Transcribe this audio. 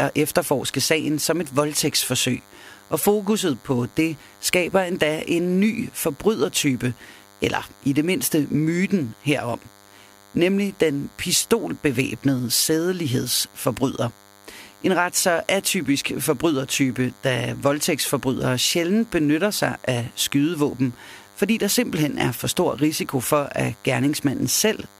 at efterforske sagen som et voldtægtsforsøg, og fokuset på det skaber endda en ny forbrydertype, eller i det mindste myten herom, nemlig den pistolbevæbnede sædelighedsforbryder. En ret så atypisk forbrydertype, da voldtægtsforbrydere sjældent benytter sig af skydevåben, fordi der simpelthen er for stor risiko for, at gerningsmanden selv